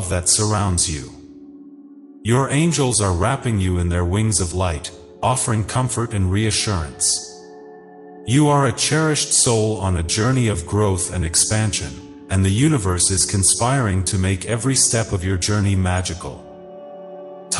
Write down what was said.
that surrounds you. Your angels are wrapping you in their wings of light, offering comfort and reassurance. You are a cherished soul on a journey of growth and expansion, and the universe is conspiring to make every step of your journey magical.